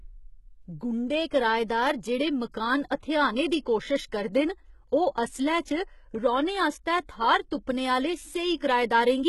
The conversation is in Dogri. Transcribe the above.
गुंडे कराएदार जेह्ड़े मकान हथेआने दी कोशश करदे न ओह् असलै च, रौह्ने आस्तै थाह्‌र तुप्पने आह्‌ले स्हेई कराएदारें